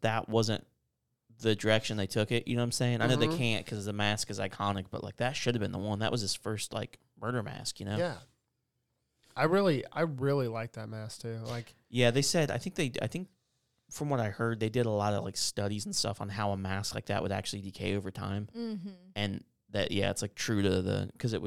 that wasn't the direction they took it. You know what I'm saying? I know they mm-hmm. can't because the mask is iconic, but like that should have been the one. That was his first like murder mask. You know? Yeah. I really, I really like that mask too. Like, yeah, they said I think they, I think from what I heard, they did a lot of like studies and stuff on how a mask like that would actually decay over time, mm-hmm. and that yeah, it's like true to the because it would